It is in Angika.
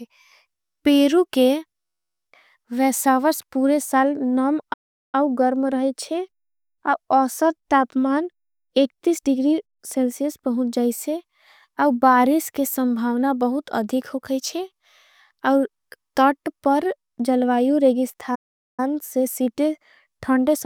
पेरु के वैसावर्स पूरे साल। नौवं आओ गर्म रही छे आओ आसत तापमान दिग्री सेल्सियस पहुँ जाई छे आओ बारिस के संभावना बहुत। अधिक हो गयी छे आओ तट पर जल वायू रेगिस्थान से। सीटे थंडे